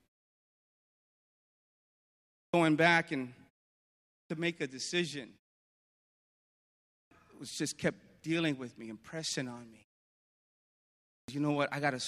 I going back and to make a decision. And was just kept dealing with me and pressing on me. you know what? I got to